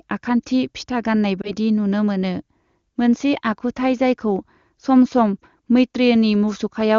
आखान्थि फिथा गाननाय बायदि नुनो मोनो, मोनसे आखुथाय जायखौ सम सम मैत्रेयनि मुसुखायाव